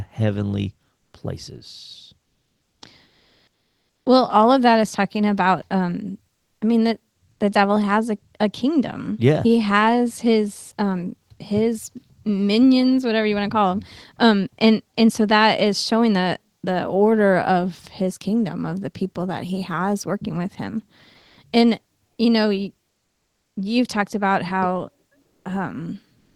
heavenly places. Well, all of that is talking about. Um, I mean, the the devil has a, a kingdom. Yeah, he has his um, his minions, whatever you want to call them, um, and and so that is showing that the order of his kingdom, of the people that he has working with him. And, you know, you've talked about how um,